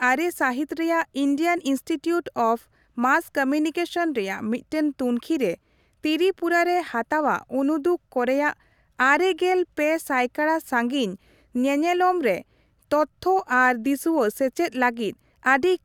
ᱟᱨᱮ ᱥᱟᱹᱦᱤᱛ ᱨᱮᱭᱟᱜ Indian institute of mass communication ᱨᱮᱭᱟᱜ ᱢᱤᱫᱴᱮᱱ ᱛᱩᱝᱠᱷᱤ ᱨᱮ, ᱛᱤᱨᱤᱯᱩᱨᱟ ᱨᱮ ᱦᱟᱛᱟᱣᱟᱜ ᱩᱱᱩᱫᱩᱜ ᱠᱚᱨᱮᱭᱟᱜ ᱟᱨᱮᱜᱮᱞ ᱯᱮ ᱥᱟᱭᱠᱟᱲᱟ ᱥᱟᱺᱜᱤᱧ ᱧᱮᱱᱮᱞᱚᱢ ᱨᱮ ᱛᱚᱛᱛᱷᱚ ᱟᱨ ᱫᱤᱥᱣᱟᱹ ᱥᱮᱪᱮᱫ ᱞᱟᱹᱜᱤᱫ ᱟᱹᱰᱤ